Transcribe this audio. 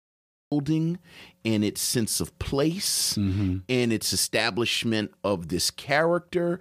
world building, in its sense of place, mm-hmm. in its establishment of this character